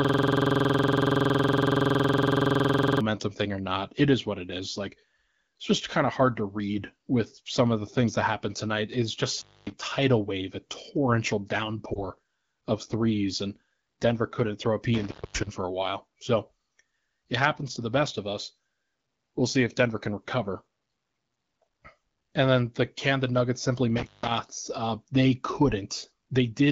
momentum thing or not. It is what it is. Like, it's just kind of hard to read with some of the things that happened tonight. It's just tidal wave, a torrential downpour of threes, and Denver couldn't throw a pea for a while. So, it happens to the best of us. We'll see if Denver can recover. And then the can the Nuggets simply make shots. Uh, they couldn't. They did